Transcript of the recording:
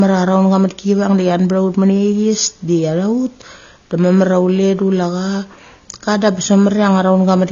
raunga met ki chivang da chian ba tha ut me nias da cha tha ut. Da mamar chule da da chule cha. Ka da bes mamar a raung met ki